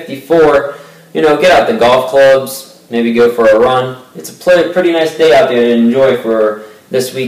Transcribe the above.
54. You know, get out the golf clubs, maybe go for a run. It's a pretty nice day out there to enjoy for this